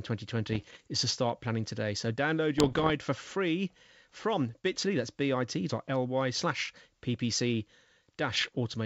2020 is to start planning today. So download your guide for free from bit.ly, that's bit.ly slash PPC dash automation